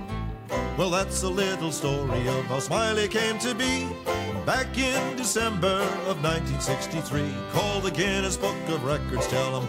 Well, that's a little story of how Smiley came to be. Back in December of 1963, call the Guinness Book of Records, tell them